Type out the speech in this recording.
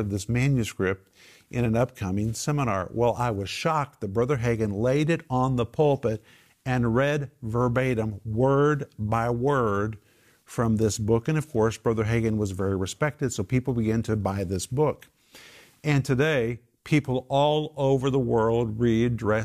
of this manuscript in an upcoming seminar. Well, I was shocked that Brother Hagin laid it on the pulpit and read verbatim, word by word, from this book. And of course, Brother Hagin was very respected, so people began to buy this book. And today, people all over the world read Dress